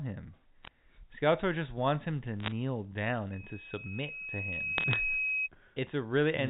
him. Skeletor just wants him to kneel down and to submit to him. it's a really and